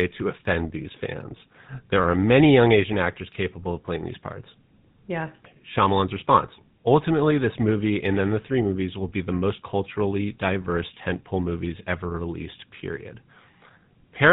to offend these fans? There are many young Asian actors capable of playing these parts. Yeah. Shyamalan's response ultimately this movie and then the three movies will be the most culturally diverse tentpole movies ever released period